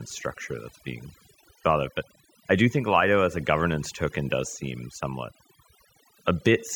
structure that's being thought of. But I do think Lido as a governance token does seem somewhat a bit